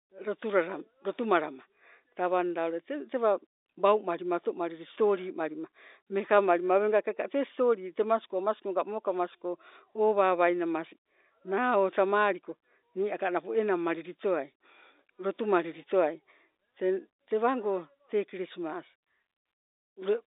lotulala lotumalama, tawanda ule teng tewa waumalima otomalili stoli malima meka malima oigakeka tee stoli temasko amasnoga mokamasko owawainamas naotamaliko nii aka napo enang o tamalitowai, lotumalilitowai. Teng tewango tee kilismas ule